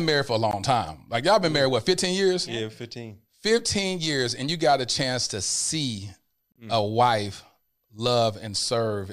married for a long time. Like y'all been married what, 15 years? Yeah, 15. 15 years and you got a chance to see mm. a wife love and serve